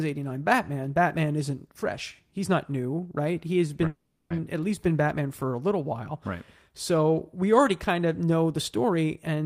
89 Batman. Batman isn't fresh. He's not new, right? He has been right. at least been Batman for a little while. Right. So we already kind of know the story, and